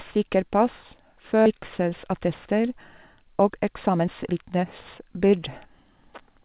stykker pass, vigselsattester og eksamensvitnesbyrd.